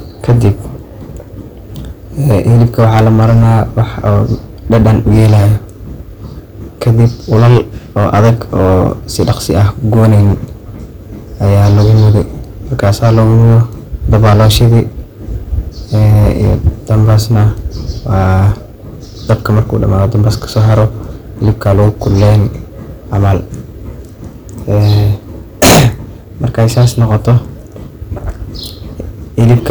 kadib, eeh, hilibku waxaa la maranaa wax dhadhan u yeelay. Kadib, ulaal oo adag oo si dhakhsi ah gowonin ayaa lagu mudo. Markaasaa loogu mudo dabbaalaw shidi, ee, iyo dambasna. Waa dabka markuu dhammayo dambaska soo haro hilibka lagu kulayn camaal. Eeh. Marka aysan noqoto, hilibka,